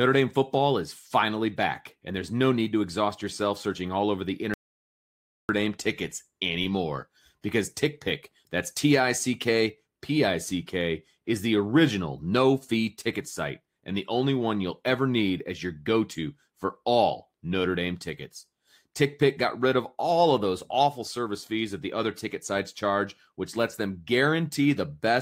Notre Dame football is finally back, and there's no need to exhaust yourself searching all over the internet Dame tickets anymore. Because TickPick, that's T I C K P I C K, is the original no fee ticket site and the only one you'll ever need as your go to for all Notre Dame tickets. TickPick got rid of all of those awful service fees that the other ticket sites charge, which lets them guarantee the best